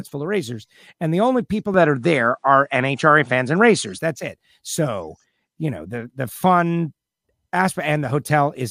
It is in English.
it's full of racers. And the only people that are there are NHRA fans and racers. That's it. So, you know, the, the fun aspect and the hotel is